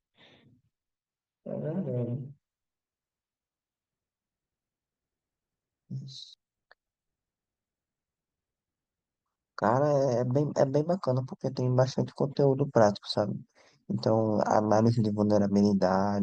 É verdade. Isso. Cara, é é bem, é bem bacana porque tem bastante conteúdo prático, sabe? Então, análise de vulnerabilidades,